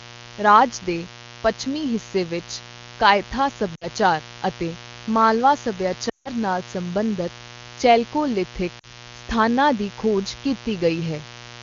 ਰਾਜ ਦੇ ਪੱਛਮੀ ਹਿੱਸੇ ਵਿੱਚ ਕਾਇਥਾ ਸੱਭਿਆਚਾਰ ਅਤੇ ਮਾਲਵਾ ਸੱਭਿਆਚਾਰ ਨਾਲ ਸਬੰਧਤ ਚੈਲਕੋਲਿਥਿਕ ਸਥਾਨਾਂ ਦੀ ਖੋਜ ਕੀਤੀ ਗਈ ਹੈ।